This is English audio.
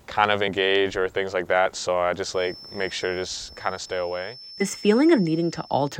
kind of engage or things like that. So I just like make sure to just kind of stay away. This feeling of needing to alter